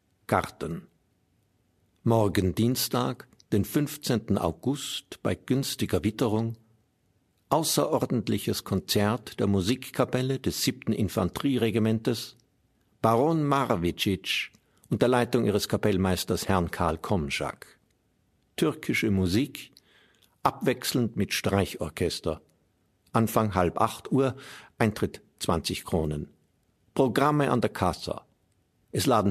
Garten. Morgen Dienstag, den 15. August bei günstiger Witterung, außerordentliches Konzert der Musikkapelle des 7. Infanterieregimentes, Baron Marvicic unter Leitung ihres Kapellmeisters Herrn Karl Komschak. Türkische Musik, abwechselnd mit Streichorchester. Anfang halb acht Uhr, Eintritt 20 Kronen. Programme an der Kassa. Es laden